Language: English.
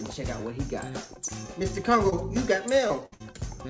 and check out what he got. Mr. Congo, you got mail.